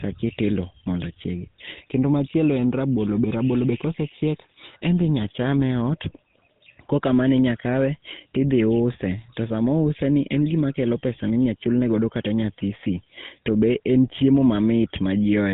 aket e lowo omondo ochiegi. Kendo machielo en rabolo, rabolo bende ka osechiek, en be inyalo chame ei ot. Ka ok kamano inyalo kawe to idhi use to sama ouseni en gima kelo pesa minyalo chulnegodo kata nyathi fis. To be en chiemo mamit maji